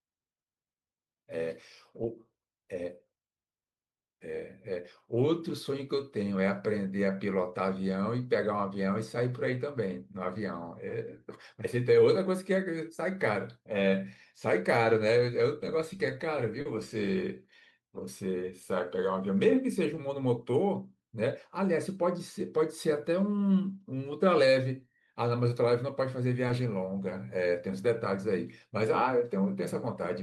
É, o- é, é. Outro sonho que eu tenho é aprender a pilotar avião e pegar um avião e sair por aí também, no avião. É, mas isso é outra coisa que é- sai caro. É, sai caro, né? É outro negócio que é caro, viu? Você, você sai pegar um avião, mesmo que seja um monomotor, né? Aliás, você pode ser, pode ser até um, um ultraleve. Ah, não, mas ultraleve não pode fazer viagem longa. É, tem uns detalhes aí. Mas, ah, eu tenho, tenho essa vontade,